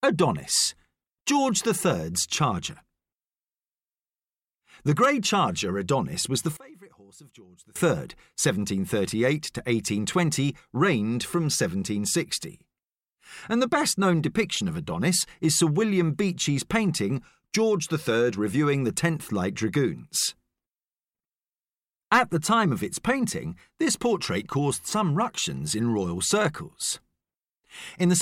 Adonis, George III's charger. The grey charger Adonis was the favourite horse of George III, 1738 to 1820, reigned from 1760. And the best known depiction of Adonis is Sir William Beechey's painting, George III Reviewing the 10th Light Dragoons. At the time of its painting, this portrait caused some ructions in royal circles. In the